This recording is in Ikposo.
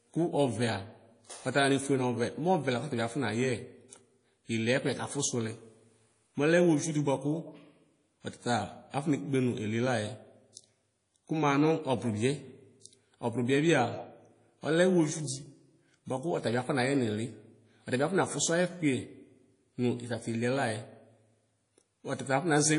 kʋ ɔvɛa ɔtananefʋɛ nɔvɛ mɛ ɔvɛa tabi afɔnayɛ ili ayɛkuyɛ kafʋsʋlɛ mɔlɛ iwoviʋ di bʋakʋ ɔtata afɔnekpe dʋnʋ ili layɛ kʋmaxa nʋ ɔbrʋbiɛ ɔbrʋbiɛ bia ɔlɛ iwoviʋ di bʋakʋ ɔtabi afɔnayɛ nili ɔtabi afɔna fʋsʋ ayɛkʋyɛ nʋ tatʋ iliɛ yayɛ brʋa ɔtata afɔnazɛ